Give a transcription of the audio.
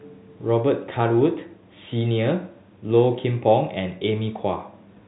Robet Wood Senior Low Kim Pong and Amy Khor